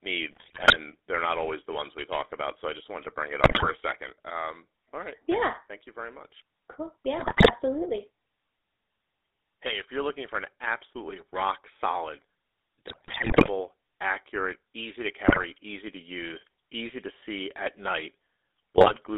needs, and they're not always the ones we talk about. So I just wanted to bring it up for a second. Um, all right. Yeah. thank you very much. Cool. Yeah. Absolutely. Hey, if you're looking for an absolutely rock solid dependable, accurate, easy to carry, easy to use, easy to see at night blood